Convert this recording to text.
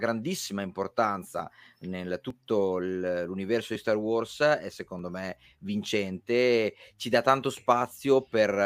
grandissima importanza nel tutto l'universo di Star Wars, è secondo me vincente, ci dà tanto spazio per,